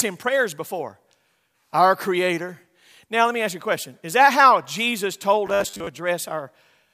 in prayers before our creator. Now, let me ask you a question Is that how Jesus told us to address, our,